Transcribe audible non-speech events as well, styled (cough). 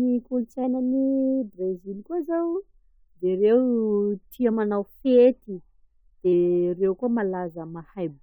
ny kolontsaina any Brezily koa zao de reo (hesitation) tia manao fety, de reo koa malaza mahay